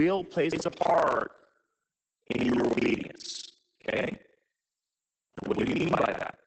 will plays a part in your obedience. Okay? Now, what do you mean by that?